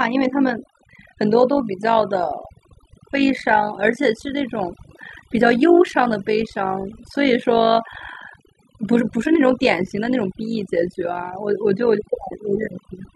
因为他们很多都比较的悲伤，而且是那种比较忧伤的悲伤，所以说不是不是那种典型的那种 BE 结局啊，我我就我就不敢有点